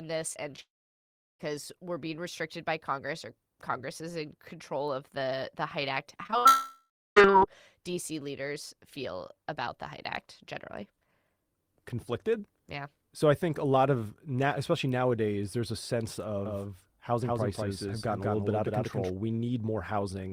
this and because we're being restricted by Congress or Congress is in control of the the Height Act, how do DC leaders feel about the Height Act generally? Conflicted. Yeah. So I think a lot of now, especially nowadays, there's a sense of housing prices have gotten a little bit out of control. We need more housing.